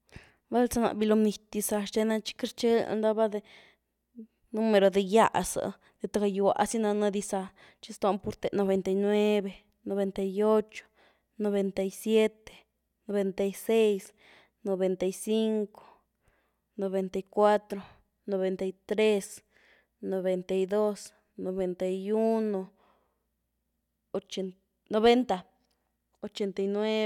Val za ná bilóh bnity diza xtená txi queity rú rcheldya rndaba de número de gýá zy, de tuby gaywá zy naná dixza, txi ztóny purtë noventa y nueve, noventa y ocho, noventa y siete noventa y seis, noventa y cinco, noventa y cuatro, noventa y tres noventa y dos, noventa y uno, ochenta, noventa!, ochenta y nueve,